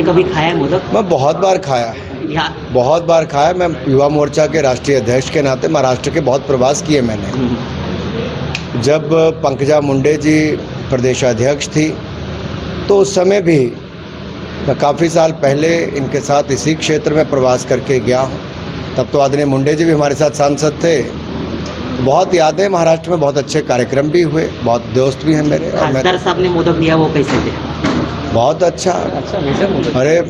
कभी खाया है मोदक मैं बहुत बार खाया है बहुत बार खाया मैं युवा मोर्चा के राष्ट्रीय अध्यक्ष के नाते महाराष्ट्र के बहुत प्रवास किए मैंने जब पंकजा मुंडे जी प्रदेशाध्यक्ष थी तो उस समय भी मैं काफ़ी साल पहले इनके साथ इसी क्षेत्र में प्रवास करके गया हूँ तब तो आदरणीय मुंडे जी भी हमारे साथ सांसद थे बहुत याद है महाराष्ट्र में बहुत अच्छे कार्यक्रम भी हुए बहुत दोस्त भी हैं मेरे और मेरे साहब ने मोदक दिया वो कैसे थे बहुत अच्छा, अच्छा अरे